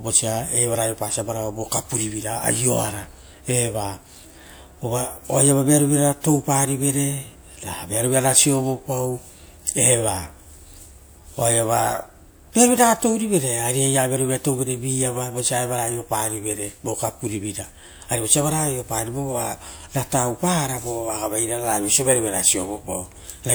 vosia eva aiopasa vo kapurivira eva oaiava vearovira raga touparivere vearovira raga ora sovopau. Eva oaiava vearovira raga tourivere, ave vearovira raga touvere vosa evara aioparivere kapurivira. Arivosa varao aio pari vovora taupara ra viapauso vearovira ora sovopau ora